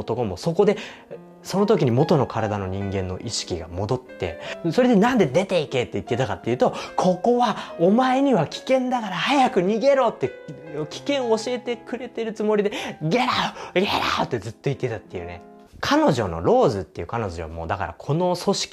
男もそこでその時に元の体の人間の意識が戻ってそれでなんで出ていけって言ってたかっていうとここはお前には危険だから早く逃げろって危険を教えてくれてるつもりでゲラウ、ゲラウってずっと言ってたっていうね彼女のローズっていう彼女もだからこの組織